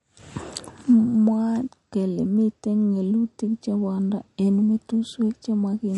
Mwaat kele mitei ngalutik chemondoi eng. mastunwek chemakingen.